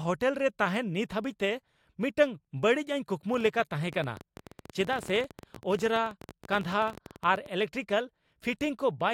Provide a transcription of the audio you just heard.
hotel ᱨᱮ ᱛᱟᱦᱮᱱ ᱱᱤᱛ ᱦᱟᱹᱵᱤᱡᱛᱮ ᱢᱤᱫᱴᱟᱝ ᱵᱟᱹᱲᱤᱚᱡ ᱠᱩᱠᱢᱩ ᱞᱮᱠᱟ ᱛᱟᱦᱮᱸᱠᱟᱱᱟ ᱪᱮᱫᱟᱜ ᱥᱮ ᱚᱡᱨᱟ ᱠᱟᱸᱫᱦᱟ ᱟᱨ ᱤᱞᱮᱠᱴᱨᱤᱠᱟᱞ ᱯᱷᱤᱴᱤᱝᱥ ᱠᱚ ᱵᱟᱭ